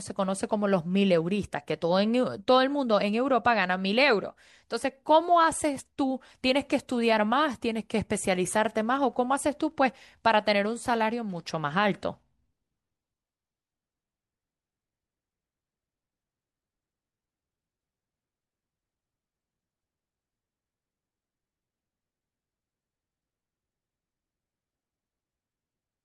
se conoce como los mil euristas, que todo, en Eu- todo el mundo en Europa gana mil euros? Entonces, ¿cómo haces tú? ¿Tienes que estudiar más? ¿Tienes que especializarte más? ¿O cómo haces tú, pues, para tener un salario mucho más alto?